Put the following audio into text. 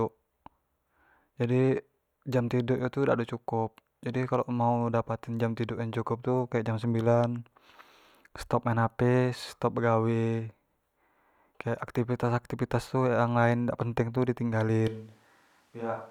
jadi jam tiduk nyo tu dak do cukup, jadi mau dapatin jam tiduk tu kek jam sembilan stop main hp stop begawe, kayak aktivitas aktivitas tu kayak yang lain yang dak penting tu tinggalin biak